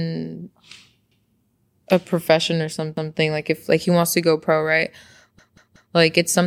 in a profession or something, like if like he wants to go pro, right? Like it's